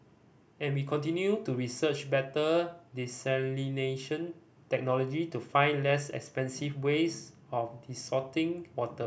and we continue to research better desalination technology to find less expensive ways of desalting water